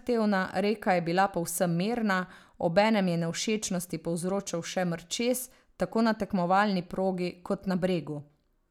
zahtevna, reka je bila povsem mirna, obenem je nevšečnosti povzročal še mrčes tako na tekmovalni progi kot na bregu.